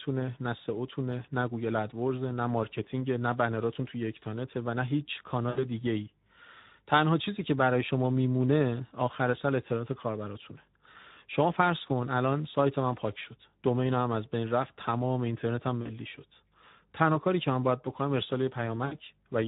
نه سئوتونه نه گوگل ادورز نه مارکتینگ نه بنراتون توی یک تانته و نه هیچ کانال دیگه ای تنها چیزی که برای شما میمونه آخر سال اطلاعات کاربراتونه شما فرض کن الان سایت من پاک شد دومین هم از بین رفت تمام اینترنت هم ملی شد تنها کاری که من باید بکنم ارسال پیامک و